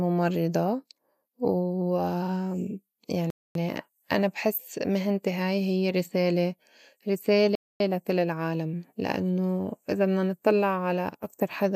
مُمرّضة و يعني أنا بحس مهنتي هاي هيّ رِسالة- رسالة لكل العالم لأنّو إذا بدنا نطلّع على أكتر حدا